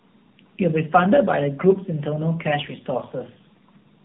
it will be funded by the group's internal cash resources